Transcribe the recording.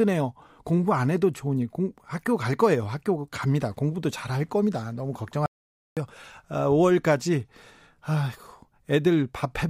힘드네요. 공부 안 해도 좋으니 공, 학교 갈 거예요. 학교 갑니다. 공부도 잘 할 겁니다. 너무 걱정하지 어, 아, 5월까지 아이고. 애들 밥 해